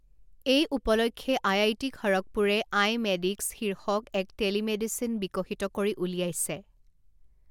এই উপলক্ষে আইআইটি খড়গপুৰে আইমেডিক্স শীৰ্ষক এক টেলিমেডিচিন বিকশিত কৰি উলিয়াইছে।